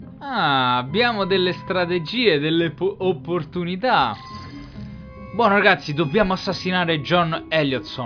Ah, abbiamo delle strategie, delle opportunità. Buono ragazzi, dobbiamo assassinare John Elliotson.